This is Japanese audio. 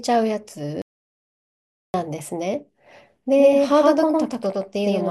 ちゃうやつなんですね。で、ハードコンタクトっていうのも